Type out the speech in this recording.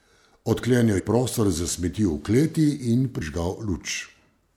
Odklenil prostor za smeti v kleti in prižgal luč.